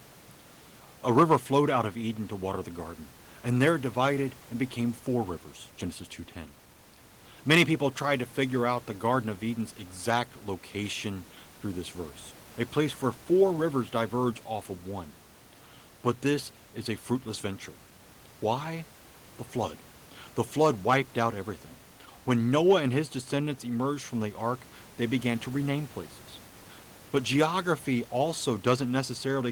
A river flowed out of Eden to water the garden, and there it divided and became four rivers, Genesis 2:10. Many people tried to figure out the Garden of Eden's exact location through this verse, a place where four rivers diverge off of one. But this is a fruitless venture. Why? The flood. The flood wiped out everything. When Noah and his descendants emerged from the ark, they began to rename places. But geography also doesn't necessarily